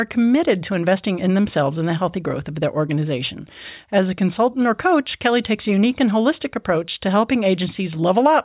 committed to investing in themselves and the healthy growth of their organization. As a consultant or coach, Kelly takes a unique and holistic approach to helping agencies level up